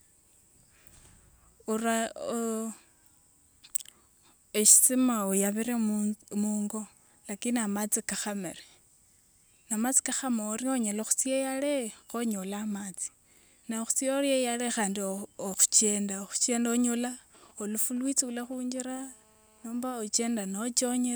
ora oo eshisima oyabire mu mungo lakini amatsi kakhamire, na matsi kakhama orio onyala khutsia iiyale khonyole amatsi naye khutsia orio iiyale khandi oo okhuchenda, okhuchenda onyola olufu lwitsule khunjira nomba ochende nochonyere